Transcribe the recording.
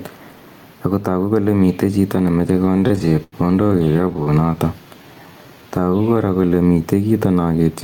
ako tagu ole mitei chito ne mache konde chepkondok kikapunotok. Tagu kora kole mite kito na ketiene